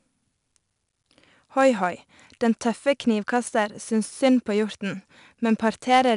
Hoi-hoi, den tøffe knivkaster synes synd på hjorten, men parterer